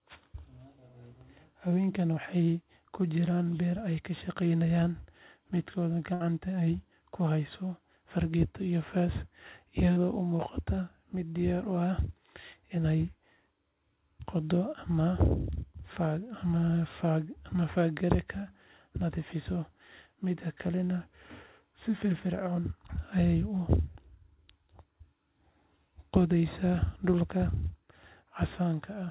Haweenkan waxay ku jiraan beer ay ka shaqaynayaan, midkood gacanta ayay ku haysaa fargeeto iyo faas, iyadoo u muuqata mid diyaar u ah inay qodo ama fagaare ka nadiifiso. Midda kalena si firfircoon ayay u qodayaan dhulka casaanka ah,